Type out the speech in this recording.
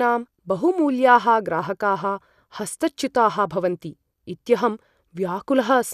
बहुमूल्याः ग्राहकाः हस्तच्युताः भवन्ति इत्यहं व्याकुलः अस्मि।